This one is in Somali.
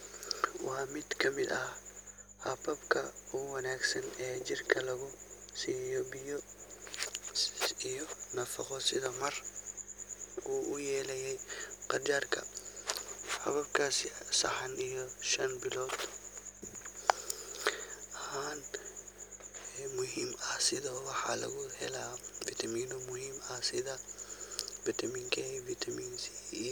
waa mid ka mid ah hababka wanaagsan ee jirka lagu siiyo biyo iyo nafaqo sida mar uu yelaayey qajaarka haababkas sahaan iyo shan bilood ahaan muhim ah sida waxa lugu helaa vitamin no muhim ah sida vitamin k , vitamin c